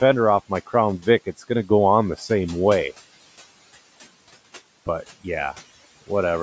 fender off my Crown Vic, it's going to go on the same way. But yeah, whatever,